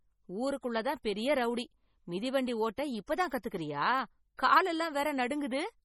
ஊருக்குள்ள தான் பெரிய ரௌடி, மிதிவண்டி ஓட்ட இப்ப தான் கத்துக்குறியா, காலெல்லாம் வேற நடுங்குது.